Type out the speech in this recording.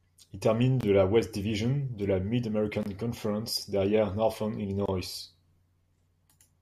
Ils terminent de la West Division de la Mid-American Conference derrière Northern Illinois.